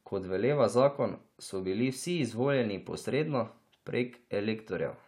Kot veleva zakon, so bili vsi izvoljeni posredno, prek elektorjev.